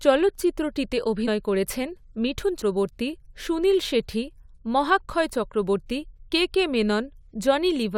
চলচ্চিত্রটিতে অভিনয় করেছেন মিঠুন চক্রবর্তী, সুনীল শেঠি, মহাক্ষয় চক্রবর্তী, কেকে মেনন, জনি লিভার,